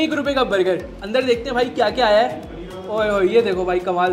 एक रुपए का बर्गर अंदर देखते हैं भाई क्या क्या आया है ओए होए ये देखो भाई कमाल